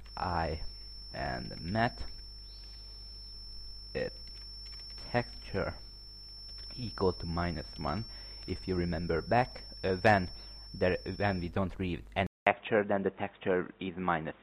I and met it texture equal to minus 1 if you remember back uh, then there, when we don't read any texture then the texture is minus